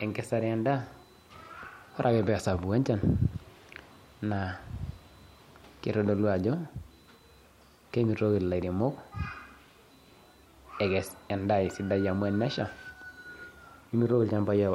enkesare endaa ore ake pesapuku enchan nakitadolu ajobkemiri lairemok endaa sidai nimitoki